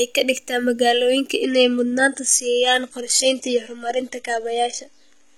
ka dhigtaa magaalooyinka inay mudnaanta siiyaan qorsheynta iyo horumarinta kaabayaasha.